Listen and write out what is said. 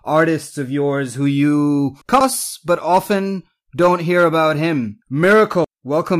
artists of yours who you come across but often don't hear about him. Miracle, welcome